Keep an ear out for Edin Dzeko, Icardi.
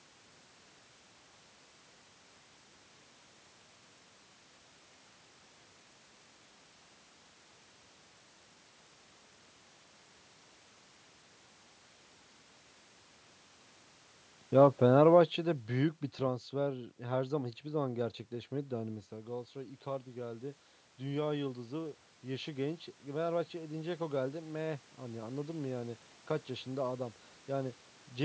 Ya Fenerbahçe'de büyük bir transfer her zaman hiçbir zaman gerçekleşmedi de hani mesela Galatasaray Icardi geldi. Dünya yıldızı, yaşı genç. Fenerbahçe Edin Dzeko geldi. Meh hani anladın mı yani? Kaç yaşında adam. Yani